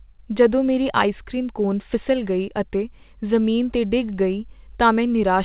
ਜਦੋਂ ਮੇਰੀ ice cream cone ਫਿਸਲ ਗਈ ਅਤੇ ਜ਼ਮੀਨ 'ਤੇ ਡਿੱਗ ਗਈ ਤਾਂ ਮੈਂ ਨਿਰਾਸ਼